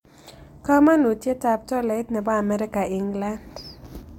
Kamanutietap tolait ne po amerika england